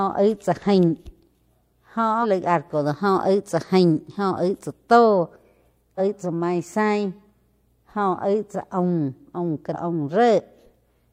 jóh aig tsá jain jó laig arco do joh aig tsá jain jóh aig tsá tó, aig tsá mainzain jóh aig tsá aum ká aum ré